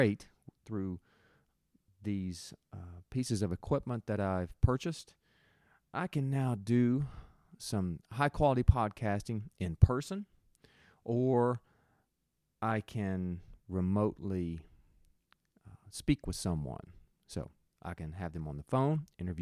great through these uh, pieces of equipment that I've purchased, I can now do some high quality podcasting in person, or I can remotely uh, speak with someone. So I can have them on the phone, interview